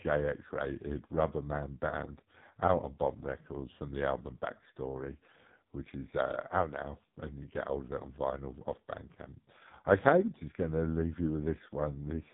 DJ X Rated Rubber Man Band out on Bomb Records from the album Backstory which is uh, out now, and you get hold of it on vinyl off Bandcamp. Okay, I'm just going to leave you with this one. This